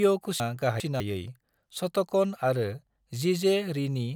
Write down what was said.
क्योकुशिना गाहायै शोटोकन आरो जीजे-रीनि